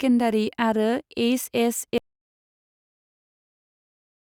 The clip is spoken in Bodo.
सेकेण्डारि आरो एइस एस